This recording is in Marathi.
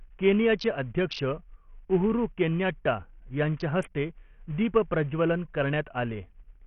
केनियाचे अध्यक्ष उहुरु केन्याट्टा यांच्या हस्ते दीपप्रज्वलन करण्यात आले.